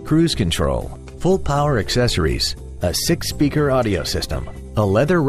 cruise control, full power accessories, a six-speaker audio system, a leather-wrapped